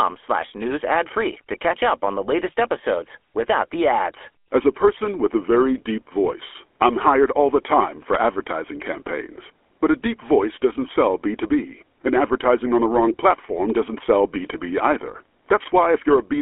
slash news ad free to catch up on the latest episodes without the ads. As a person with a very deep voice, I'm hired all the time for advertising campaigns. But a deep voice doesn't sell B2B, and advertising on the wrong platform doesn't sell B2B either. That's why if you're a